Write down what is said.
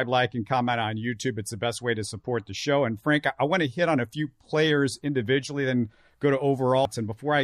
like, and comment on YouTube. It's the best way to support the show. And Frank, I, I want to hit on a few players individually, then go to overall thoughts. And before I